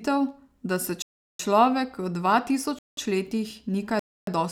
da se človek v dva tisoč letih ni kaj